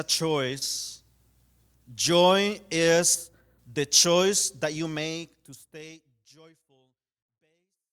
choice joy is the choice that you make to stay joyful based